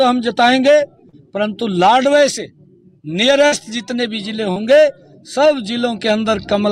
हम जताएंगे परंतु लाडवे से नियरेस्ट जितने भी ज़िले होंगे सब जिलों के अंदर कमल